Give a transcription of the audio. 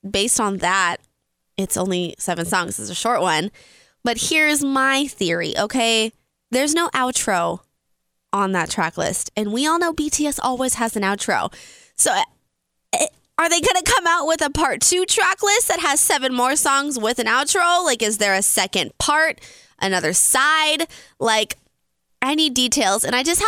based on that, it's only seven songs. It's a short one. But here's my theory, okay? There's no outro on that track list. And we all know BTS always has an outro. So eh, eh, are they going to come out with a part two track list that has seven more songs with an outro? Like, is there a second part, another side? Like, any details. And I just have